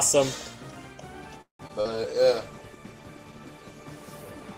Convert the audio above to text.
But yeah.